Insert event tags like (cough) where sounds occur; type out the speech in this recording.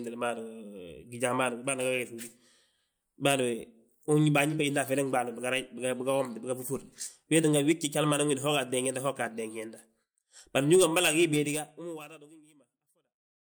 gwentelem bâan go gijaa go, bânabà (unintelligible) bânbége, bayísbà yíse a ferin ɓaali ma, bigarayi, biga womte biga fúfur. Wee tínga wii jjej, hali ma nan widi ho ga ateengi hiinda ho gga ateengi hiinda. Bari ndu ugí yaa gmala gii béedi ga, uuŋ waato waati ugí ngi hí ma a ffoda,